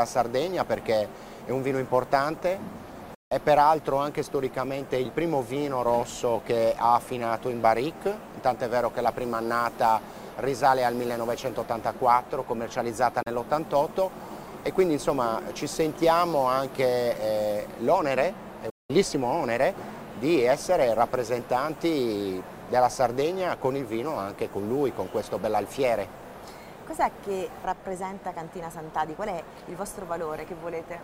Sardegna perché è un vino importante è peraltro anche storicamente il primo vino rosso che ha affinato in barrique, tanto è vero che la prima annata risale al 1984, commercializzata nell'88 e quindi insomma ci sentiamo anche eh, l'onere, è bellissimo onere, di essere rappresentanti della Sardegna con il vino anche con lui, con questo bell'alfiere. Cos'è che rappresenta Cantina Sant'Adi? Qual è il vostro valore che volete